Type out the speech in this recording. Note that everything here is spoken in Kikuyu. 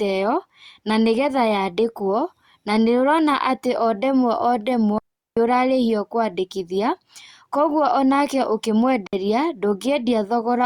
teyo, nanĩgetha yandĩkwo, nanĩũrona atĩ o ndemwa o ndemwa, nĩũrarĩhio kwandĩkithia, koguo onake ũkĩmwenderia, ndũngĩendia thogora